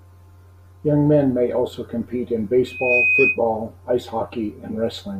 Young men may also compete in baseball, football, Ice Hockey, and wrestling.